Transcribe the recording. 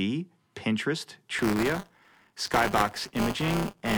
Pinterest, Trulia, Skybox Imaging,